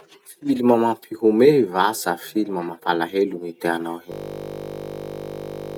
Film mampihomehy va sa film mampalahelo gny tianao